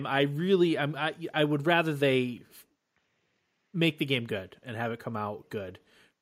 I really I'm, I I would rather they make the game good and have it come out good